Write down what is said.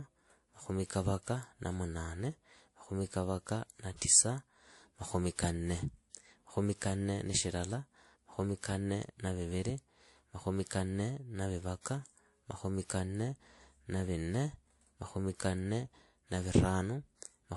makhomi kavaka na munane, makhomi kavaka na tisa, makhomi kanne. Makhomi kanne na shilala, makhomi kanne na viviri, makhomi kanne na vivaka, makhomi kanne na vinne, makhomi kanne na viranu,